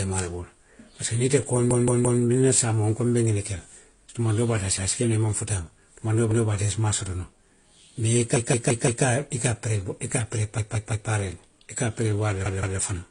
danmaŋ ne bulu. Parisiko niŋ ite ko nna saamoo nko be ňiŋ ne ke la, tumaŋ doobaato a se ke noo i maŋ futa a ma; tumaŋ doobaato a maŋ a sotonoo mee, i ka, i ka a pre, i ka a parepaaree le, i ka a perewaari fanaŋ.